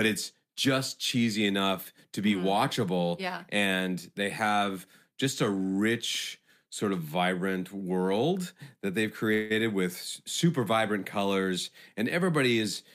it's just cheesy enough to be mm-hmm. watchable. Yeah, and they have just a rich sort of vibrant world that they've created with super vibrant colors and everybody is